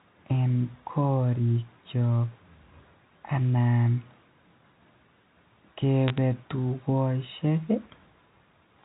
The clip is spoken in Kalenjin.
en korikiak anan kebe tuyosiek